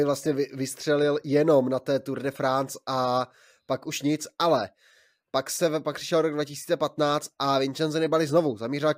vlastně vystřelil jenom na té Tour de France a pak už nic, ale pak, se, pak přišel rok 2015 a Vincenzo Nibali znovu zamířil jako